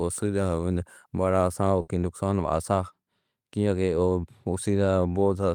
سیڑھیاں بٹھورا۔ کوئی نقصان آساں کیونکہ اُسی دی وجہ توں